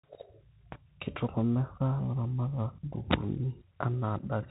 Kitokomeza ilaramatak guguin anaadake